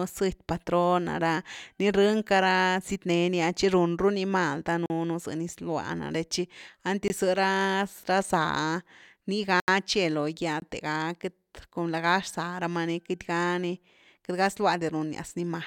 ra zëty patrona ra ni rënca ra zietne ni’a tchi run runi maldanuunu zëny zlua nare tchi, einty za ra záh ‘ah niga tche logy, tega queity, cun lága rzáh rama ni queity ga’ni queity ga zlua dia runyas ni mal.